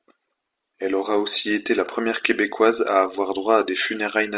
Elle aura aussi été la première québécoise à avoir droit à des funérailles